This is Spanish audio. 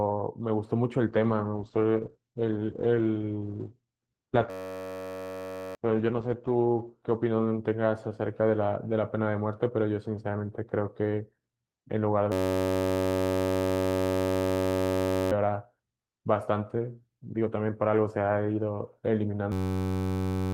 me gustó mucho el tema, me gustó el, el- la Pero yo no sé tú qué opinión tengas acerca de la, de la pena de muerte, pero yo sinceramente creo que en lugar empeora bastante. Digo, también por algo se ha ido eliminando